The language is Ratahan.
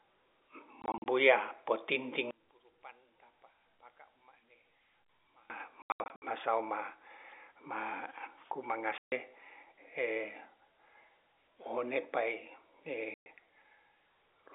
Mamboya kotinting puruk pantapa paka huma ne ma-ma-masau ma-ma- maku mangase e one pai e